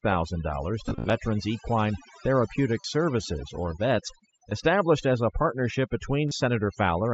$85,000 to the Veterans Equine Therapeutic Services, or VETS, established as a partnership between Senator Fowler